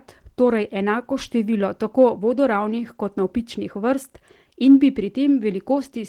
torej enako število tako vodoravnih kot navpičnih vrst, in bi pri velikosti